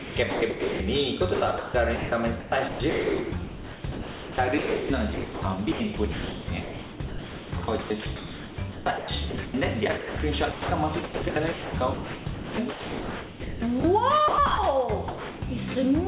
kabel-kabel lagi ni Kau tahu tak sekarang ni zaman touch je Cara dia senang je Kau ambil handphone ni yeah. Kau just touch And then dia akan screenshot tu akan masuk terus ke dalam handphone kau Kan senang Wow eh,